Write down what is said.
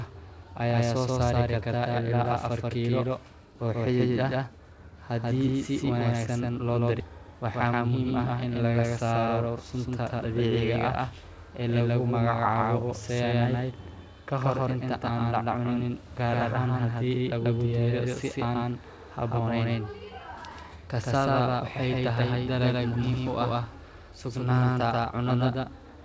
ah ayaa soo saari karta ilaa afar kiilo oo xidid ah haddii si wanaagsan loo daryeelo. Waxaa muhiim ah in laga saaro sunta dabiiciga ah ee lagu magacaabo cyanide ka hor inta aan la cunin, gaar ahaan haddii lagu diyaariyo si aan habboonayn. Cassava waxay tahay dalag muhiim u ah sugnaanta cunnada,